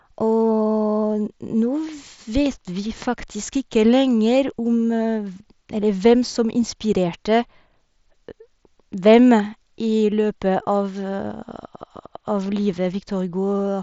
Og nå vet vi faktisk ikke lenger om v eller hvem som inspirerte hvem i løpet av av livet Victor Hugo